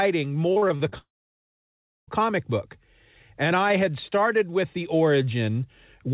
writing more of the con comic book. And I had started with the origin,